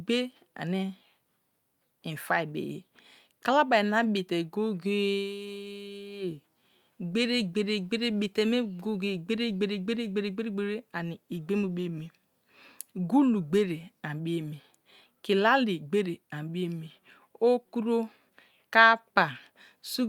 igbe ane unfai be ye. halabarina bite gaye gayese gbere gbese gbere bite me goye goye gbese gbere gbere gbere gbere gbere ami igbe me bu emi gulu gbere aibib, emi, kilali gibere a bio emi okuro, kapa sulan